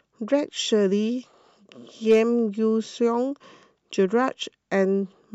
Rex Shelley Giam Yean Song Gerald and